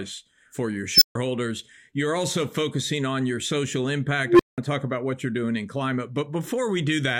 price for your shareholders. You're also focusing on your social impact. to talk about what you're doing in climate. But before we do that,